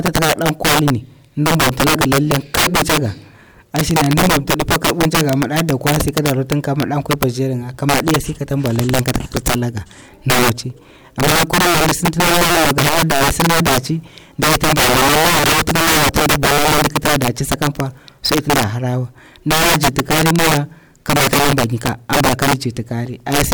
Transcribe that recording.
ata ɗan kwalin ndi bwantah lagi lalleni kirbwun ncaga ashina ndi bwantah dipa kirbwunncaga mada dakwi asi kada rutunga ka mada nkwi pashiyarnga ka madiya si kata bwam lalleni kata thipirta laga na waci ama na kulin mindi sinti lalleni migi hara diyisirnga daci nda deta bwan bwa lallewa nda wutinga mawa tin divu lallen ndiki tra daci sakan nfor tin nda hara ndara jikti kari mwola kima kan bwati nika ambila kanjiti kari ayar